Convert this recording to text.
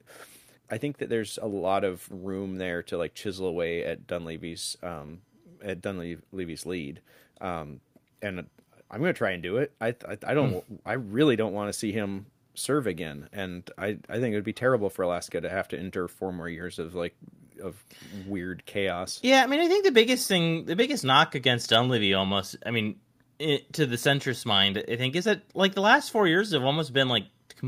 I think that there's a lot of room there to like chisel away at Dunleavy's um, at Dunleavy's lead, um, and I'm going to try and do it. I I, I don't hmm. I really don't want to see him serve again, and I I think it would be terrible for Alaska to have to enter four more years of like of weird chaos. Yeah, I mean, I think the biggest thing, the biggest knock against Dunleavy, almost, I mean, it, to the centrist mind, I think, is that like the last four years have almost been like